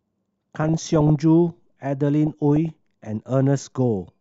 Kang Siong Joo Adeline Ooi and Ernest Goh